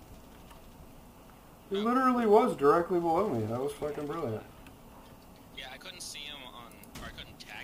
He literally was directly below me. That was fucking brilliant. Yeah, I couldn't see him on, or I couldn't tag